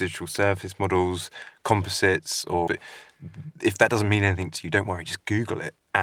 digital surface models, composites, or But if that doesn't mean anything to you, don't worry, just Google it.